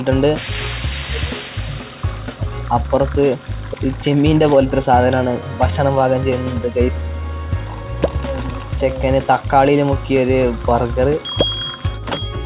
തുടങ്ങിയിട്ടുണ്ട് അപ്പുറത്ത് ചെമ്മീൻ്റെ പോലത്തെ സാധനമാണ് ഭക്ഷണം പാകം ചെയ്യുന്നുണ്ട് ഗൈസ് ചെക്കന് തക്കാളിയിൽ മുക്കിയൊരു ബർഗർ